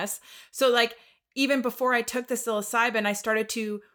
us. So, like, even before I took the psilocybin, I started to